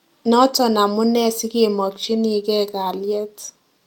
Naton amunee sikemakchinikee kaliet.